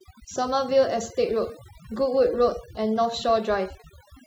Sommerville Estate Road Goodwood Road and Northshore Drive